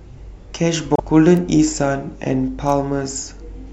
Cashbox Golden East Sun and Palmer's